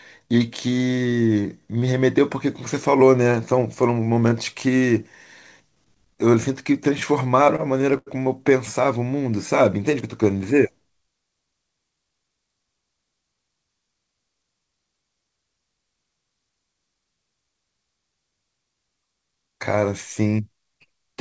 e que me remeteu, porque, como você falou, né, são, foram momentos que eu sinto que transformaram a maneira como eu pensava o mundo, sabe? Entende o que eu tô querendo dizer? Cara, sim.